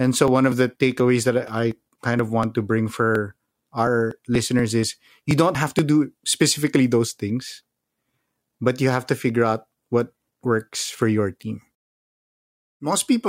And so one of the takeaways that I kind of want to bring for our listeners is you don't have to do specifically those things, but you have to figure out what works for your team. Most people